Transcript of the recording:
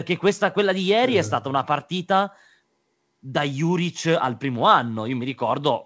perché questa, quella di ieri mm. è stata una partita da Juric al primo anno. Io mi ricordo